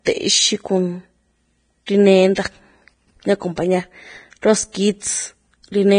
te’xi cun ryneeni racny acompañar, roz’ quitz, rineny